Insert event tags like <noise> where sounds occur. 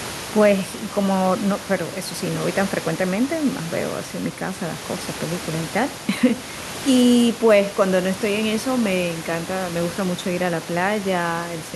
Pues, y como no, pero eso sí, no voy tan frecuentemente, más veo así en mi casa las cosas, películas y tal. <laughs> Y pues cuando no estoy en eso, me encanta, me gusta mucho ir a la playa, el